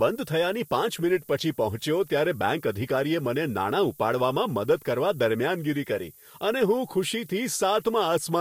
બંધ થયાની પાંચ મિનિટ પછી પહોંચ્યો ત્યારે બેંક અધિકારીએ મને નાણા ઉપાડવામાં મદદ કરવા દરમિયાનગીરી કરી અને હું ખુશીથી સાતમા આસમાને